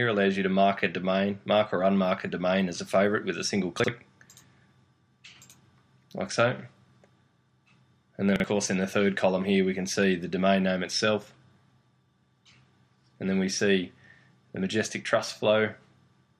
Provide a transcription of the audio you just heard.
allows you to mark a domain, mark or unmark a domain as a favorite with a single click, like so. And then of course in the third column here we can see the domain name itself. And then we see the Majestic Trust Flow